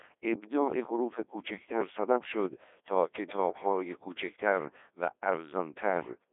ابداع حروف کوچکتر سبب شد تا کتابهای کوچکتر و ارزانتر